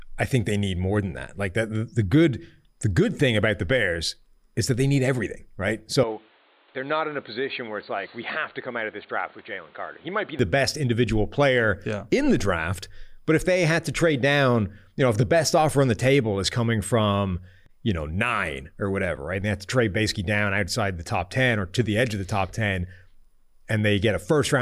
I think they need more than that. Like that, the, the good the good thing about the Bears is that they need everything, right? So they're not in a position where it's like, we have to come out of this draft with Jalen Carter. He might be the best individual player yeah. in the draft, but if they had to trade down, you know, if the best offer on the table is coming from, you know, nine or whatever, right? And they have to trade basically down outside the top 10 or to the edge of the top 10. And they get a first round